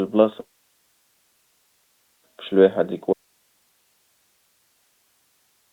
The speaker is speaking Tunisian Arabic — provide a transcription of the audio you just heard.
البلاصة باش الواحد يكون